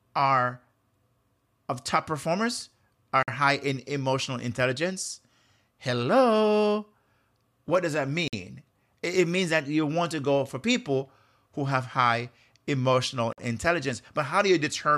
are of top performers are high in emotional intelligence. Hello. What does that mean? It means that you want to go for people who have high emotional intelligence. But how do you determine